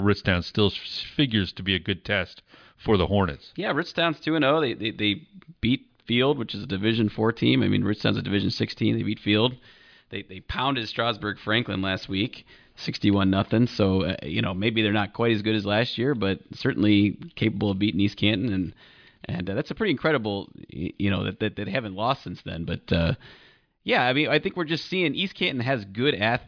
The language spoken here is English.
but Town still figures to be a good test for the Hornets. Yeah, Town's 2 0. They, they, they beat Field, which is a Division 4 team. I mean, Town's a Division 16. They beat Field. They, they pounded Strasburg Franklin last week. 61 nothing. So, uh, you know, maybe they're not quite as good as last year, but certainly capable of beating East Canton. And, and uh, that's a pretty incredible, you know, that, that, that they haven't lost since then. But, uh, yeah, I mean, I think we're just seeing East Canton has good